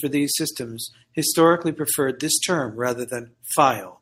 for these systems historically preferred this term rather than "file".